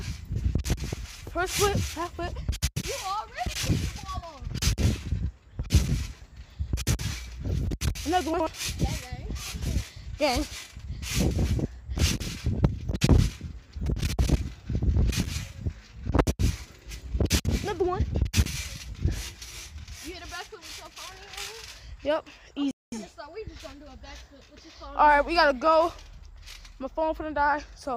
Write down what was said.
first flip, back flip. You already hit the ball Another one. Okay. Another one. You hit a back with your phone Yep, easy. Alright, we gotta go. My phone finna die, so